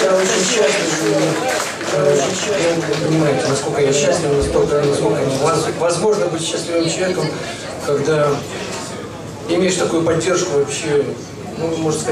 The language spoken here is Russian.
спасибо большое. Я очень счастлив. Э, ну, вы понимаете, насколько я счастлив, насколько, насколько возможно быть счастливым человеком, когда имеешь такую поддержку вообще, ну, можно